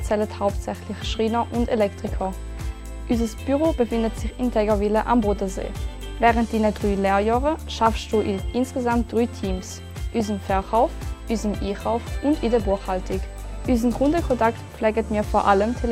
zählen hauptsächlich Schreiner und Elektriker. Unser Büro befindet sich in Tegerwille am Bodensee. Während deiner drei Lehrjahre schaffst du in insgesamt drei Teams. Unserem Verkauf, unserem Einkauf und in der Buchhaltung. Unseren Kundenkontakt pflegen wir vor allem